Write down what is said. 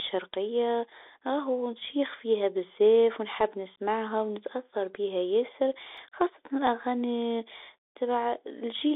الشرقيه راهو نشيخ فيها بالزاف ونحب نسمعها ونتاثر بها ياسر خاصةً اغاني تبع الجيل